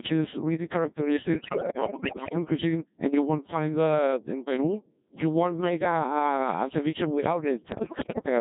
is really characteristic uh, of Venezuelan cuisine, and you won't find that in Peru. You won't make a, a, a ceviche without it in Caracas.